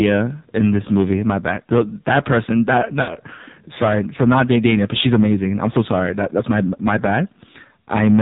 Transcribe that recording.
Nakia in this movie. My bad. The, that person. That not. Sorry. So not Danai, but she's amazing. I'm so sorry. That, that's my my bad. I